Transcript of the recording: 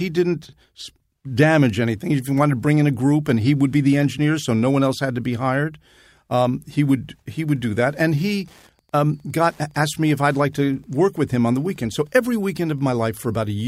he didn't damage anything, if he wanted to bring in a group and he would be the engineer, so no one else had to be hired, um, he would he would do that. And he um, got asked me if I'd like to work with him on the weekend. So every weekend of my life for about a